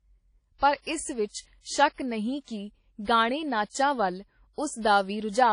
ਪਰ ਇਸ ਵਿਚ ਸ਼ੱਕ ਨਹੀਂ ਕੀ ਗਾਣੇਨਾਚਾਂ ਵਲ ਉਸ ਦਾ ਵੀ ਰਜੂਅ